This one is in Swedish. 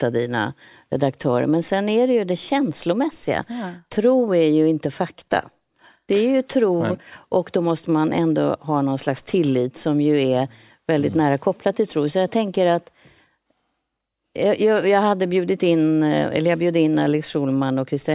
dina redaktörer. Men sen är det ju det känslomässiga. Ja. Tro är ju inte fakta. Det är ju tro Nej. och då måste man ändå ha någon slags tillit som ju är väldigt mm. nära kopplat till tro. Så jag tänker att jag, jag, hade bjudit in, eh, eller jag bjöd in Alex Schulman och Christer